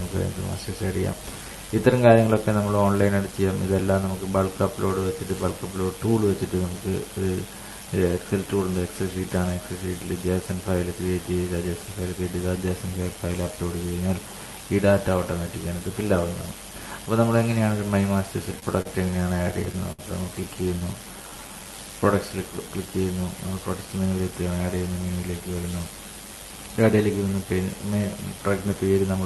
നമുക്ക് അതിനകത്ത് masters add ചെയ്യാം ഇത്തരം കാര്യങ്ങളൊക്കെ നമ്മൾ ഓൺലൈനായിട്ട് ചെയ്യാം ഇതെല്ലാം നമുക്ക് ബൾക്ക് അപ്ലോഡ് വെച്ചിട്ട് ബൾക്ക് അപ്ലോഡ് ടൂൾ വെച്ചിട്ട് നമുക്ക് ഒരു എക്സൽ ടൂളിൻ്റെ എക്സൽ ഷീറ്റാണ് എക്സൽ ഷീറ്റിൽ ജേസൺ ഫയൽ ക്രിയേറ്റ് ചെയ്യുക ജേസൺ ഫയൽ ക്രിയേറ്റ് ചെയ്താൽ ജേസൺ ഫയൽ അപ്ലോഡ് ചെയ്ത് കഴിഞ്ഞാൽ ഈ ഡാറ്റ ഓട്ടോമാറ്റിക്കാണ് ഇത് ഫില്ലാവുന്നതാണ് അപ്പോൾ നമ്മൾ എങ്ങനെയാണ് മൈ മാസ്റ്റേഴ്സിൽ പ്രൊഡക്റ്റ് എങ്ങനെയാണ് ആഡ് ചെയ്യുന്നത് അപ്പോൾ നമ്മൾ ക്ലിക്ക് ചെയ്യുന്നു പ്രൊഡക്ട്സിൽ ക്ലിക്ക് ചെയ്യുന്നു നമ്മൾ പ്രൊഡക്ട്സ് മെനുവിലേക്ക് ആഡ് ചെയ്യുന്ന മെനുവിലേക്ക് വരുന്നു ആഡിലേക്ക് വന്ന് പ്രൊഡക്റ്റിൻ്റെ പേര് നമ്മൾ